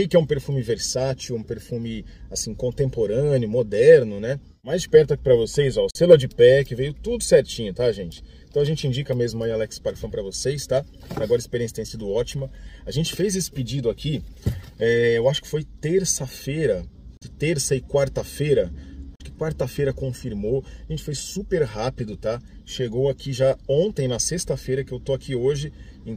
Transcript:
que é um perfume versátil, um perfume assim contemporâneo, moderno, né? Mais de perto aqui para vocês, ó, o selo de pé que veio tudo certinho, tá, gente? Então a gente indica mesmo aí Alex Parfum para vocês, tá? Agora a experiência tem sido ótima. A gente fez esse pedido aqui, é, eu acho que foi terça-feira, terça e quarta-feira, Acho que quarta-feira confirmou. A gente foi super rápido, tá? Chegou aqui já ontem, na sexta-feira, que eu tô aqui hoje.